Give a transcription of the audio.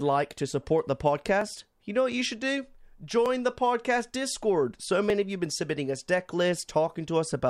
like to support the podcast, you know what you should do? Join the podcast Discord. So many of you have been submitting us deck lists, talking to us about